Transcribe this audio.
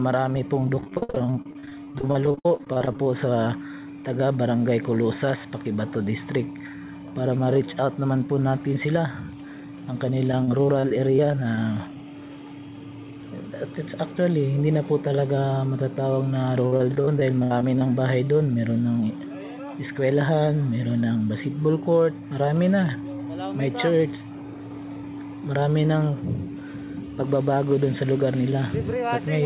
marami pong doktor ang dumalo po para po sa taga Barangay Kulusas, Pakibato District para ma-reach out naman po natin sila ang kanilang rural area na it's actually hindi na po talaga matatawag na rural doon dahil marami ng bahay doon meron ng eskwelahan meron ng basketball court marami na may church marami ng pagbabago dun sa lugar nila at